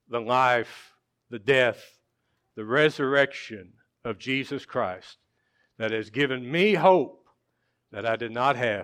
the life, the death, the resurrection of Jesus Christ that has given me hope that I did not have.